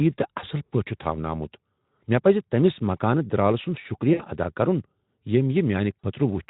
تہٕ اصل پٲٹھۍ چھ تھاونہٕ آمت۔ مےٚ پزِ تٔمس مکان درالہٕ سند شکریہ ادا کرن ییٚمۍ یہ میانِہ خٲطرٕ وچھ۔